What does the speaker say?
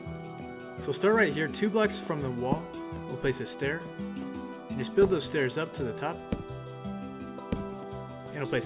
So we'll start right here, two blocks from the wall, we'll place a stair, and just build those stairs up to the top, and we'll place